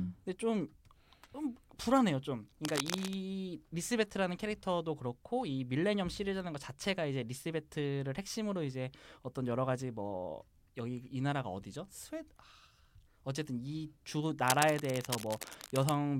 근데 좀좀 불안해요 좀. 그러니까 이 리스베트라는 캐릭터도 그렇고 이 밀레니엄 시리즈라는 것 자체가 이제 리스베트를 핵심으로 이제 어떤 여러 가지 뭐 여기 이 나라가 어디죠? 스웨 아... 어쨌든 이 주 나라에 대해서 뭐 여성